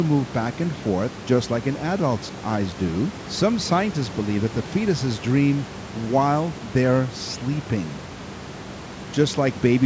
move back and forth, just like an adult's eyes do. Some scientists believe that the fetuses dream while they're sleeping. Just like babies